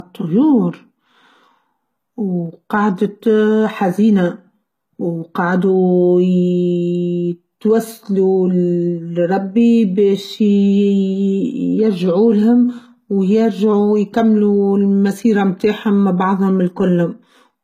الطيور و قعدت حزينه و قاعدو يتوسلو لربي بيش يييي يرجعولهم و يرجعو و يكملو المسيره تاعهم لبعظهم الكلهم